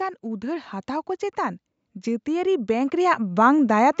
ᱠᱟᱱ ᱩᱫᱷᱟᱹᱨ ᱦᱟᱛᱟᱣ ᱠᱚ ᱪᱮᱛᱟᱱ ᱡᱟᱹᱛᱤᱭᱟᱹᱨᱤ ᱵᱮᱝᱠ ᱨᱮᱭᱟᱜ ᱵᱟᱝ ᱫᱟᱭᱟ